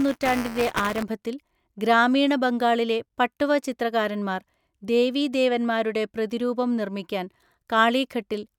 നൂറ്റാണ്ടിന്റെ ആരംഭത്തിൽ ഗ്രാമീണ ബംഗാളിലെ പട്ടുവ ചിത്രകാരന്മാർ ദേവീദേവന്മാരുടെ പ്രതിരൂപം നിർമ്മിക്കാൻ കാളീഘട്ടിൽ